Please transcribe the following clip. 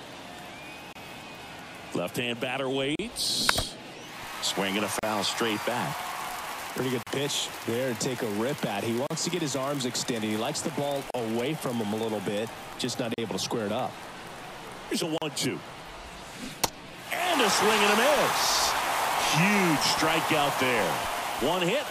Left hand batter waits. Swinging a foul straight back. Pretty good pitch there to take a rip at. He wants to get his arms extended. He likes the ball away from him a little bit, just not able to square it up. Here's a one-two. And a swing and a miss. Huge strikeout there. One hit,